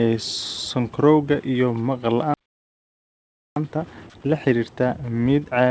ayay sonkorowga iyo maqal la'aanta la xiriirta MIDD caadi